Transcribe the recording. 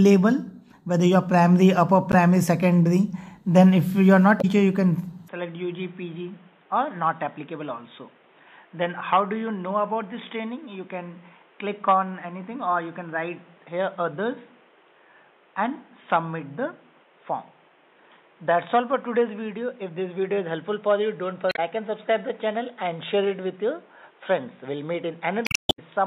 label, whether you are primary, upper primary, secondary then if you are not teacher you can select UG PG or not applicable also then how do you know about this training you can click on anything or you can write here others and submit the form that's all for today's video if this video is helpful for you don't forget like and subscribe the channel and share it with your friends we'll meet in another some